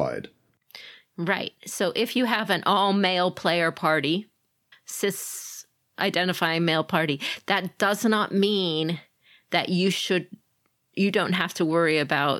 required. Right. So if you have an all male player party, cis identifying male party, that does not mean that you should, you don't have to worry about